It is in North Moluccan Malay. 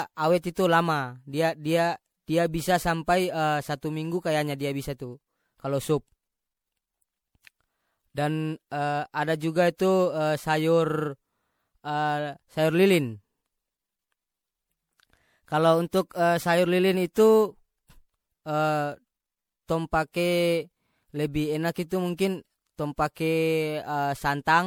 awet itu lama dia dia- dia bisa sampai satu minggu kayanya dia bisa tu kalo sup dan ada juga itu sayur sayur lilin kalo untuk sayur lilin itu tong pake lebi enak itu mungkin tong pake santang.